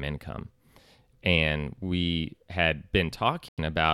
income and we had been talking about